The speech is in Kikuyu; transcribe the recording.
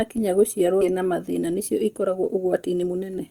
cirakinyanĩra gũciarwo ciena mathĩna nĩcio ikoragwo ũgwati-inĩ mũnene.